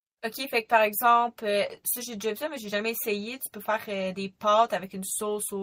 Ok, fait que par exemple, euh, ça j'ai déjà vu ça, mais j'ai jamais essayé. Tu peux faire euh, des pâtes avec une sauce au